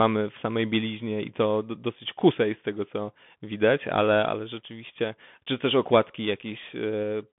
w samej bieliźnie i to do, dosyć kusej z tego, co widać, ale, ale rzeczywiście, czy też okładki jakichś, e,